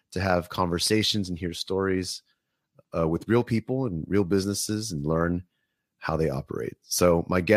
to have conversations and hear stories uh, with real people and real businesses and learn how they operate. So, my guest